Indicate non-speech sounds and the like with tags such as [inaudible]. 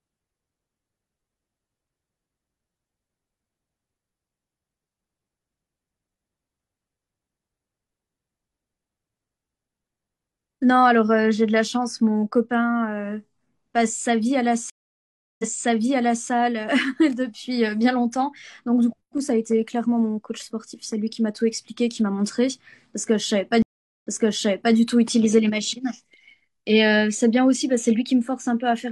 Non, alors euh, j'ai de la chance, mon copain euh, passe sa vie à la salle [laughs] depuis euh, bien longtemps. Donc du coup, ça a été clairement mon coach sportif. C'est lui qui m'a tout expliqué, qui m'a montré, parce que je savais pas du tout utiliser les machines. Et euh, c'est bien aussi, bah, c'est lui qui me force un peu à faire